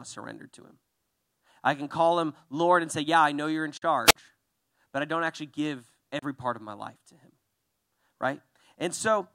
surrendered to him. I can call him Lord and say, Yeah, I know you're in charge, but I don't actually give every part of my life to him. Right? And so